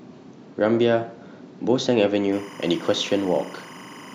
Rumbia Bo Seng Avenue and Equestrian Walk